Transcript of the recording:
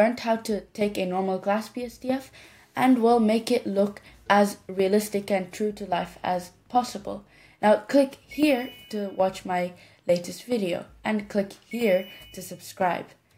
learned how to take a normal glass BSDF and we'll make it look as realistic and true to life as possible. Now click here to watch my latest video and click here to subscribe.